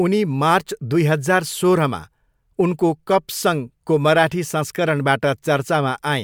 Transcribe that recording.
उनी मार्च दुई हजार सोह्रमा उनको 'कप सङ'को मराठी संस्करणबाट चर्चामा